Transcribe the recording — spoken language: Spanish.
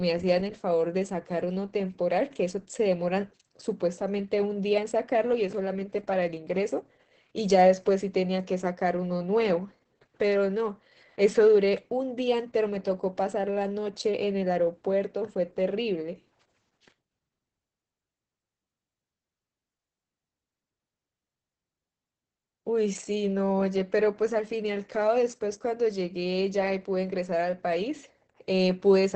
me hacían el favor de sacar uno temporal, que eso se demoran supuestamente un día en sacarlo y es solamente para el ingreso, y ya después sí tenía que sacar uno nuevo. Pero no, eso duré un día entero, me tocó pasar la noche en el aeropuerto, fue terrible. Uy, sí, no, oye, pero pues al fin y al cabo, después cuando llegué ya y pude ingresar al país, eh, pude